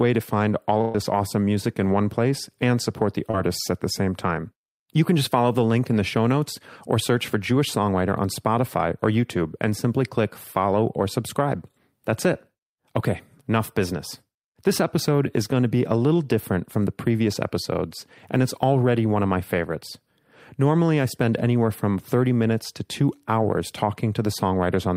way to find all of this awesome music in one place and support the artists at the same time. You can just follow the link in the show notes or search for Jewish Songwriter on Spotify or YouTube and simply click follow or subscribe. That's it. Okay, enough business. This episode is going to be a little different from the previous episodes, and it's already one of my favorites. Normally, I spend anywhere from 30 minutes to two hours talking to the songwriters on